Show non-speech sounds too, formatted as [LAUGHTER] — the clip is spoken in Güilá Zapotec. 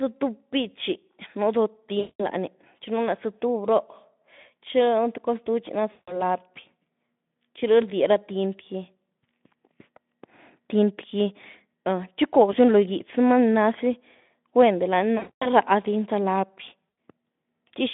tuv by’tchy, nu’ doh tint lanyní, txi nuny lany zty tuv roh, txi nu’ th coz ndutchy na’za lapy, txi rëh rdie ra tint gy, tint gy, [HESITATION] txi gycoo ziuny lo gyëtz, numá ni nazyni guen deland ráhdiny za lapy, txi